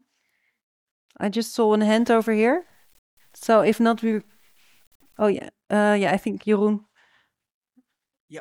I just saw one hand over here. So if not, we. Oh yeah, uh, yeah. I think Jeroen. Yeah.